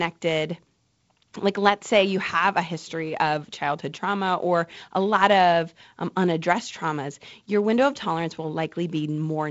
connected like let's say you have a history of childhood trauma or a lot of um, unaddressed traumas your window of tolerance will likely be more